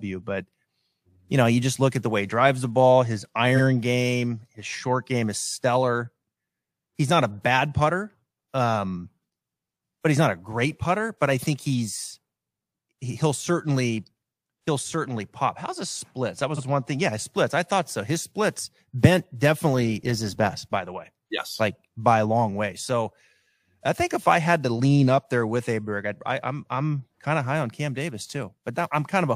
but you know, you just look at the way he drives the ball, his iron game, his short game is stellar. He's not a bad putter, um, but he's not a great putter. But I think he's he'll certainly he'll certainly pop. How's his splits? That was one thing. Yeah, his splits. I thought so. His splits bent definitely is his best, by the way. Yes, like by a long way. So I think if I had to lean up there with Aberg, I, am I'm, kind of high on Cam Davis too. But that, I'm kind of a